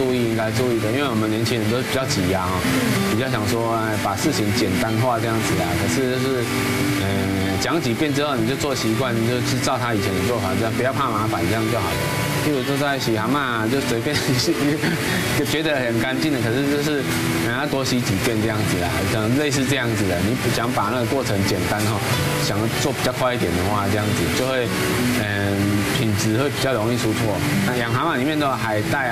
注意，应该注意的，因为我们年轻人都比较挤压啊，比较想说哎把事情简单化这样子啊。可是就是，嗯，讲几遍之后你就做习惯，你就去照他以前的做法这样，不要怕麻烦这样就好了。譬如坐在洗蛤嘛，就随便洗，觉得很干净的。可是就是人家多洗几遍这样子啊，像类似这样子的，你想把那个过程简单哈，想做比较快一点的话，这样子就会，嗯。只会比较容易出错。那养蛤蟆里面都有海带